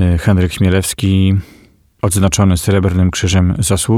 y, Henryk Śmielewski, odznaczony Srebrnym Krzyżem Zasługi,